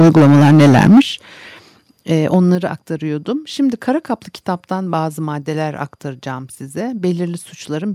uygulamalar nelermiş e, onları aktarıyordum. Şimdi Kara Kaplı kitaptan bazı maddeler aktaracağım size. Belirli suçların